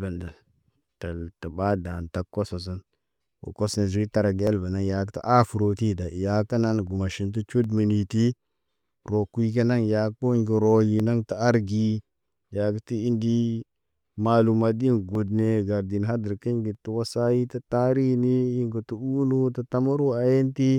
Təl tə ɓaa dan tak koso zon. Wo koso juwi targe yelbene yalta tə aafəro tida iyaak tə nal gumaŋg ʃin cuut minitii. Roo kuyu ge naŋg yaatə kowoɲ gə rooyi naŋg tə argii. Yaa gə tə iɲ dii maalum madi got nee gardi hadərik kiɲ giti wasa hiɲ gə ta tarinii yin goto tə ɓuulu tə tamuru ayen ti.